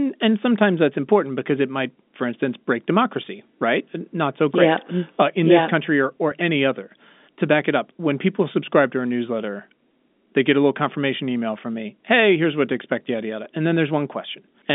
And and sometimes that's important because it might, for instance, break democracy, right? Not so great yeah. Mm. uh, in yeah. this country or, or any other. To back it up, when people subscribe to our newsletter, they get a little confirmation email from me. Hey, here's what to expect, yada yada. And then there's one question,